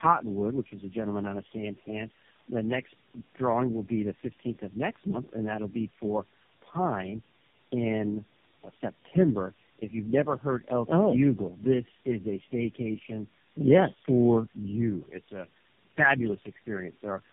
Cottonwood, which is a gentleman out of Santan. The next drawing will be the 15th of next month, and that'll be for Pine in uh, September. If you've never heard Elk oh. Bugle, this is a staycation yes. for you. It's a fabulous experience. So